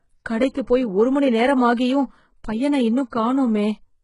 கடைக்கு போய் ஒரு மணி நேரமாகியும் பையன இன்னும் காணோமே